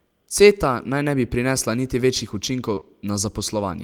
Ceta naj ne bi prinesla niti večjih učinkov na zaposlovanje.